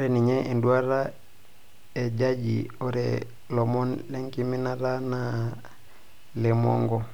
ninye eduata ejaji, ore lomon lenkiminata naa lemonko.